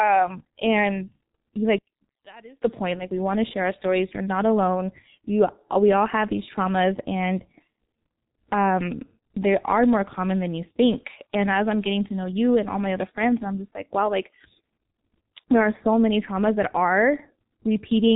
um and like that is the point like we want to share our stories you're not alone you we all have these traumas and um they are more common than you think and as i'm getting to know you and all my other friends i'm just like wow like there are so many traumas that are repeating